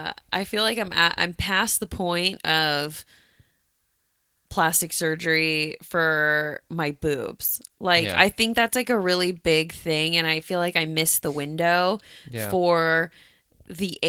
I feel like I'm at, I'm past the point of plastic surgery for my boobs. Like yeah. I think that's like a really big thing and I feel like I missed the window yeah. for the